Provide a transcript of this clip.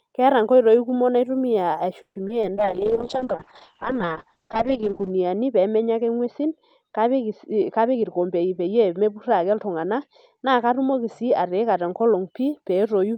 Keeta nkoitoi kumok naitumia ashumie endaa akeyie olchamba anaa kapik irkuniani pemenya ake ngwesin kapik irombei pemepuroo ake ltunganak nakatumoki si atuuni tenkolong pii petoi